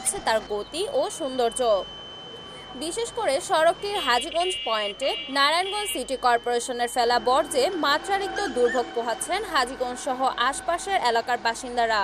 তার গতি ও সৌন্দর্য বিশেষ করে সড়কটির হাজিগঞ্জ পয়েন্টে নারায়ণগঞ্জ সিটি কর্পোরেশনের ফেলা বর্জ্যে মাত্রারিক্ত দুর্ভোগ পোহাচ্ছেন হাজিগঞ্জ সহ আশপাশের এলাকার বাসিন্দারা